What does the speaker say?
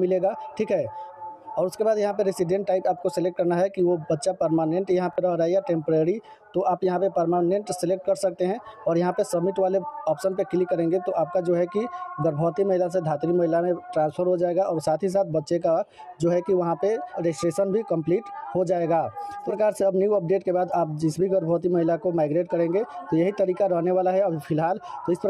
मिलेगा ठीक है और उसके बाद यहाँ पे रेसिडेंट टाइप आपको सेलेक्ट करना है कि वो बच्चा परमानेंट यहाँ पे रह रहा है या टेम्प्रेरी तो आप यहाँ पे परमानेंट सेलेक्ट कर सकते हैं और यहाँ पे सबमिट वाले ऑप्शन पे क्लिक करेंगे तो आपका जो है कि गर्भवती महिला से धात्री महिला में ट्रांसफ़र हो जाएगा और साथ ही साथ बच्चे का जो है कि वहाँ पर रजिस्ट्रेशन भी कम्प्लीट हो जाएगा इस प्रकार से अब न्यू अपडेट के बाद आप जिस भी गर्भवती महिला को माइग्रेट करेंगे तो यही तरीका रहने वाला है अभी फ़िलहाल तो इस